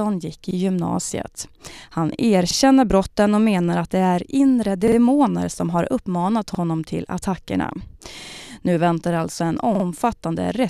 gick i gymnasiet. Han erkänner brotten och menar att det är inre demoner som har uppmanat honom till attackerna. Nu väntar alltså en omfattande